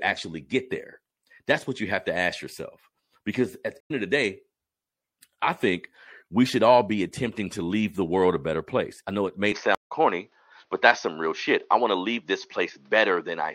actually get there? That's what you have to ask yourself. Because at the end of the day, I think we should all be attempting to leave the world a better place. I know it may sound corny, but that's some real shit. I want to leave this place better than I